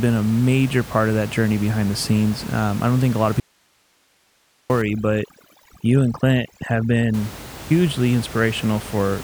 been a major part of that journey behind the scenes. Um, I don't think a lot of story, but you and Clint have been hugely inspirational for